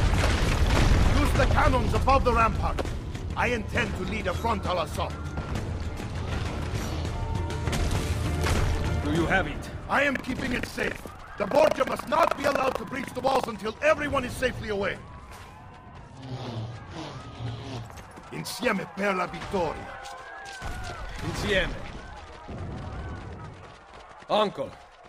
Use the cannons above the rampart. I intend to lead a frontal assault. Do you have it? I am keeping it safe. The Borgia must not be allowed to breach the walls until everyone is safely away. Insieme per la vittoria. Insieme. Uncle,